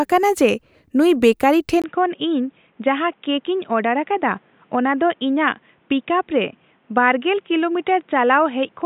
ᱟᱠᱟᱱᱟ ᱡᱮ ᱱᱩᱭ ᱵᱮᱠᱟᱨᱤ ᱴᱷᱮᱱ ᱠᱷᱚᱱ ᱤᱧ ᱡᱟᱦᱟᱸ ᱠᱮᱹᱠ ᱤᱧ ᱚᱰᱟᱨ ᱟᱠᱟᱫᱟ, ᱚᱱᱟ ᱫᱚ ᱤᱧᱟᱹᱜ ᱯᱤᱠᱟᱯ ᱨᱮ ᱒᱐ ᱠᱤᱞᱳᱢᱤᱴᱟᱨ ᱪᱟᱞᱟᱣ ᱦᱮᱡ